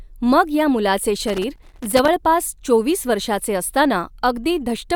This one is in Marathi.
मग या मुलाचे शरीर जवळपास चोवीस वर्षाचे असताना अगदी